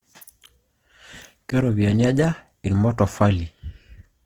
Keropiyiani aja irmatofalini?